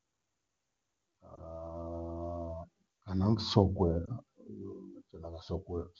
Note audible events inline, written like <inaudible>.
<hesitation> kana msokwe <hesitation> kena vasokwe,